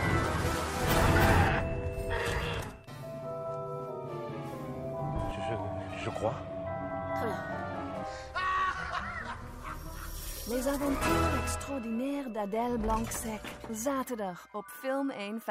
je, je crois. Très bien. Les Aventures Extraordinaires d'Adèle Blanc-Sec. Zaterdag op Film 1